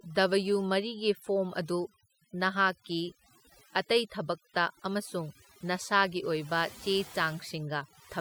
ꯗꯕꯌꯨ ꯃꯔꯤꯒꯤ ꯐꯣꯔꯝ ꯑꯗꯨ ꯅꯍꯥꯛꯀꯤ ꯑꯇꯩ ꯊꯕꯛꯇ ꯑꯃꯁꯨꯡ ꯅꯁꯥꯒꯤ ꯑꯣꯏꯕ ꯆꯦ ꯆꯥꯡꯁꯤꯡꯒ